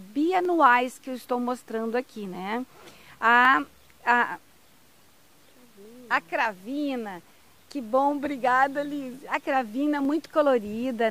bianuais que eu estou mostrando aqui, né? A, a, a cravina, que bom, obrigada, Liz. A cravina muito colorida,